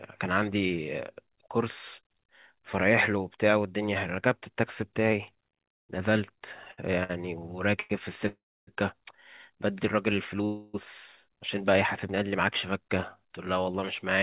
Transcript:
كان عندي آه، كورس فرايح له وبتاع والدنيا ركبت التاكسي بتاعي نزلت يعني وراكب في السكة بدي الراجل الفلوس عشان بقى يحاسبني قال لي معكش فكة قلت له لا والله مش معايا